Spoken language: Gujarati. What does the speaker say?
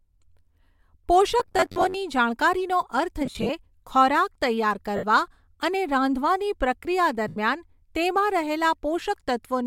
પોષકતત્ત્વોની જાણકારીનો અર્થ છે ખોરાક તૈયાર કરવા અને રાંધવાની પ્રક્રિયા દરમિયાન તેમાં રહેલા પોષક તત્ત્વોને